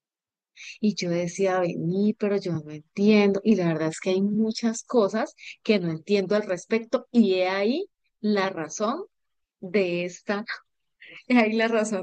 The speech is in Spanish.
Y yo decía, vení, pero yo no entiendo. Y la verdad es que hay muchas cosas que no entiendo al respecto. Y he ahí la razón de esta, he ahí la razón